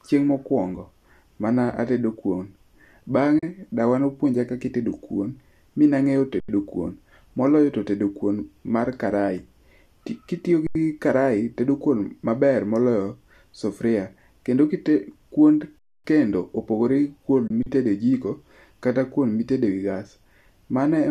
chieng' mokwongo manatedo kuon. Bang'e dawa nopuonja kaka itedo kuon mi nang'eyo tedo kuon moloyo to tedo kuon mar karai. Kitiyo gi karai tedo kuon maber moloyo sufria kendo kuon kendo opogore gi kuon mitede jiko kata kuon mitede gas. Mano